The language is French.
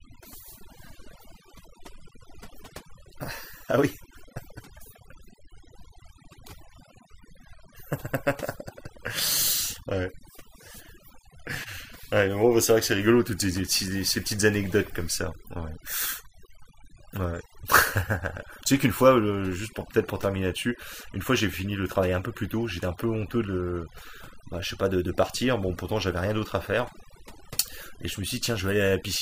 Ah oui Ouais. Ouais, bon, bah, c'est vrai que c'est rigolo, toutes ces, ces- ces petites anecdotes comme ça. Ouais. Ouais. Tu sais qu'une fois, euh, juste pour peut-être pour terminer là-dessus, une fois j'ai fini le travail un peu plus tôt, j'étais un peu honteux de, bah, je sais pas, de, de partir. Bon, pourtant j'avais rien d'autre à faire. Et je me suis dit, tiens, je vais aller à la piscine.